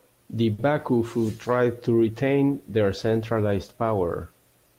The bakufu tried to retain their centralized power.